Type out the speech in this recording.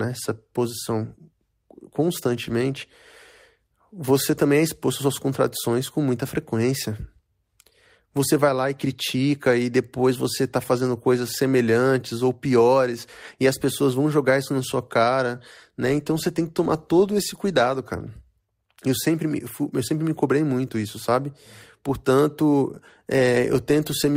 nessa posição constantemente, você também é exposto às suas contradições com muita frequência você vai lá e critica e depois você está fazendo coisas semelhantes ou piores e as pessoas vão jogar isso na sua cara, né? Então você tem que tomar todo esse cuidado, cara. Eu sempre me, eu sempre me cobrei muito isso, sabe? Portanto, é, eu tento ser